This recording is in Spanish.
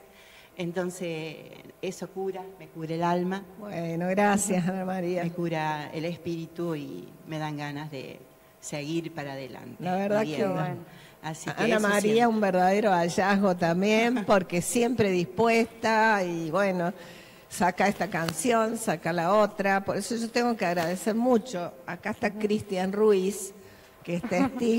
Entonces, eso cura, me cura el alma. Bueno, gracias, Ana María. Me cura el espíritu y me dan ganas de seguir para adelante. La verdad que Así que Ana María, un verdadero hallazgo también, porque siempre dispuesta y bueno saca esta canción, saca la otra. Por eso yo tengo que agradecer mucho. Acá está Cristian Ruiz, que es testigo,